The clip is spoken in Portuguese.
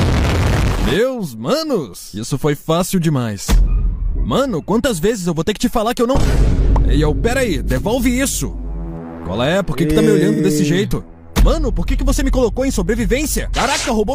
Meus manos, isso foi fácil demais. Mano, quantas vezes eu vou ter que te falar que eu não. Ei, eu, aí. devolve isso. Qual é? Por que, que tá me olhando desse jeito? Mano, por que, que você me colocou em sobrevivência? Caraca, roubou